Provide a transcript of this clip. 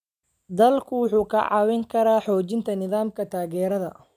Dalaggu wuxuu kaa caawin karaa xoojinta nidaamka taageerada.